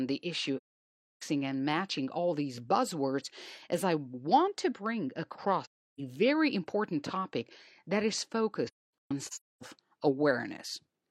the issue mixing and matching all these buzzwords, as I want to bring across very important topic that is focused on self awareness